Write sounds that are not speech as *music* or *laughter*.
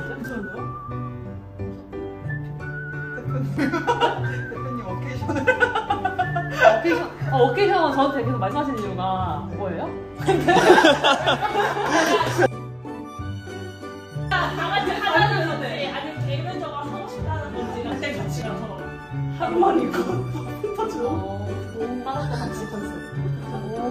괜 대표님. 대표님 *laughs* 어케이션을. 어케이션, 어케이션은 저한테 계속 말씀하시는 이유가 뭐예요? *laughs* 아니고 흩어져 어, 돈 받았다 같이 컨셉.